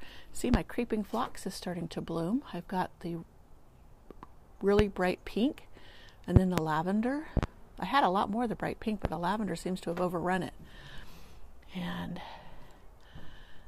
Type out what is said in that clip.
See my creeping phlox is starting to bloom. I've got the really bright pink and then the lavender. I had a lot more of the bright pink, but the lavender seems to have overrun it. And